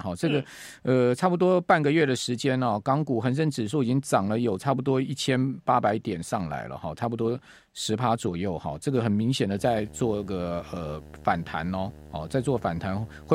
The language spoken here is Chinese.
哈，这个呃差不多半个月的时间哦，港股恒生指数已经涨了有差不多一千八百点上来了哈，差不多十趴左右哈，这个很明显的在做个呃反弹哦，哦在做反弹会